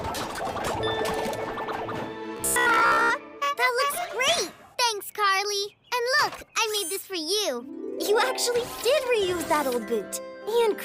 for you. You actually did reuse that old boot and